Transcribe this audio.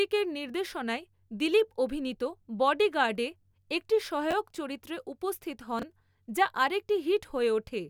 নির্দেশনায় দিলীপ অভিনীত বডিগার্ডে একটি সহায়ক চরিত্রে উপস্থিত হন, যা আরেকটি হিট হয়ে ওঠে।